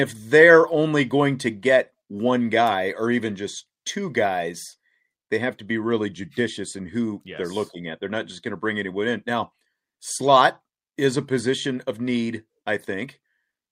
if they're only going to get one guy or even just two guys, they have to be really judicious in who yes. they're looking at. They're not just going to bring anyone in. Now, slot is a position of need, I think,